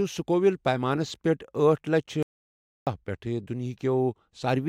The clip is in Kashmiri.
سُکووِل پیمانس پٛٹھ آٹھ لچھَ پیٛٹھ دُنیاہ کیو ساروٕے